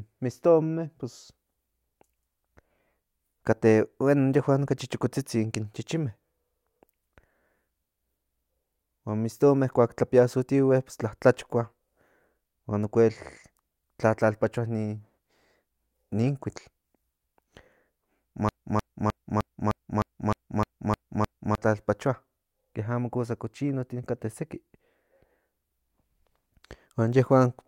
mistonme pues kate bueno inyehuan okachi chokotzitzin ken chichinme huan mistonme kuak tlapiasotihue tlatlachkua huan okuel tlatlalpachoa nin kuitl mas tlatlalpachoa ke amo cosas cochinotin kate seki huan yehuan